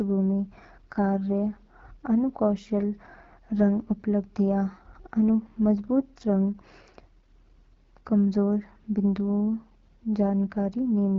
पृष्ठभूमि, कार्य अनुभव, कौशल, रंग उपलब्धियाँ। अनु मजबूत रंग कमजोर बिंदुओं जानकारी निम